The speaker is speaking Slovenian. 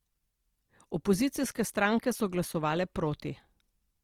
Opozicijske stranke so glasovale proti.